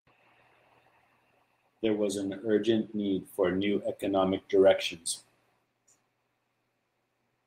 There was an urgent need for new economic directions.